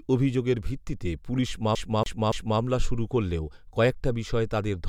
অভিযোগের ভিত্তিতে পুলিশ মামলা শুরু করলেও কয়েকটা বিষয়ে তাদের